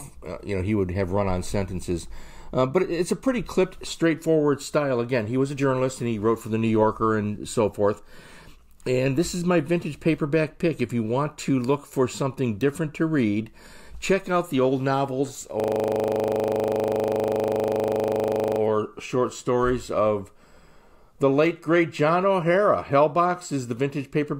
uh, you know, he would have run on sentences. Uh, but it's a pretty clipped, straightforward style. Again, he was a journalist and he wrote for The New Yorker and so forth. And this is my vintage paperback pick. If you want to look for something different to read, check out the old novels or short stories of the late great John O'Hara. Hellbox is the vintage paperback.